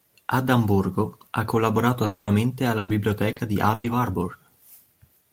Ad Amburgo ha collaborato attivamente alla biblioteca di Aby Warburg.